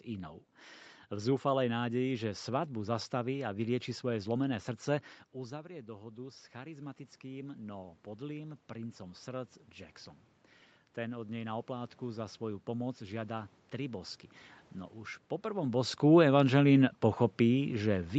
inou. V zúfalej nádeji, že svadbu zastaví a vylieči svoje zlomené srdce, uzavrie dohodu s charizmatickým, no podlým princom srdc Jackson. Ten od nej na oplátku za svoju pomoc žiada tri bosky. No už po prvom bosku Evangelín pochopí, že